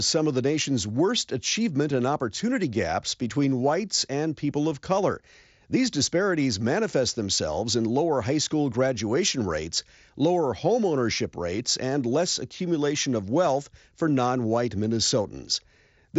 some of the nation's worst achievement and opportunity gaps between whites and people of color. These disparities manifest themselves in lower high school graduation rates, lower homeownership rates, and less accumulation of wealth for non white Minnesotans.